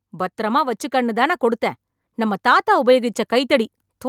பத்திரமா வச்சுக்கன்னு தான கொடுத்தேன், நம்ம தாத்தா உபயோகிச்ச கைத்தடி.